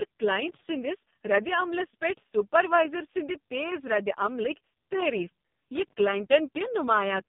client سٕنٛدس ردِ عملس پیٹھ سپروایزر سٕنٛد تیز ردعملٕکۍ تعریف، یہ کلائنٹن تہ نمایاں